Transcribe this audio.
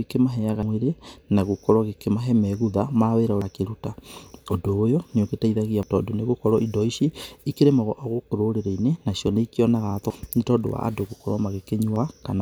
gĩkĩmaheaga mwĩrĩ, na gũkorwo gĩkĩmahe megutha ma wĩra marakĩruta. Ũndũ ũyũ, nĩũgĩteithagia tondũ nĩgũkorwo indo ici igĩkĩrĩmagũo o gũkũ rũrĩrĩ-inĩ. Nacio nĩikĩonaga nĩ tondũ wa andũ gũkorwo magĩkĩnyua kana